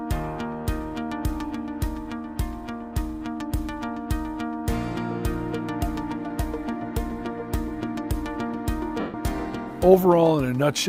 Overall, in a nutshell,